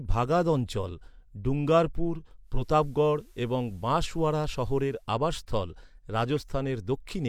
ভাগাদ অঞ্চল, ডুঙ্গারপুর, প্রতাপগড় এবং বাঁশওয়ারা শহরের আবাসস্থল, রাজস্থানের দক্ষিণে,